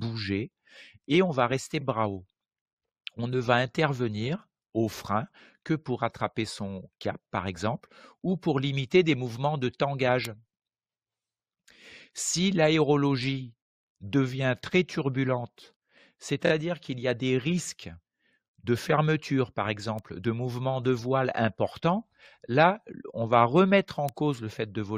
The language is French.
bouger et on va rester bras haut. On ne va intervenir au frein que pour attraper son cap, par exemple, ou pour limiter des mouvements de tangage. Si l'aérologie devient très turbulente, c'est-à-dire qu'il y a des risques de fermeture, par exemple, de mouvement de voile important, là, on va remettre en cause le fait de voler